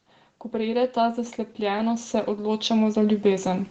Ko preide ta zaslepljenost, se odločamo za ljubezen.